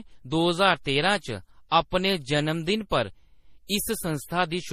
दो ज्हार तेरां च अपने जनम दिन पर इस संस्था दी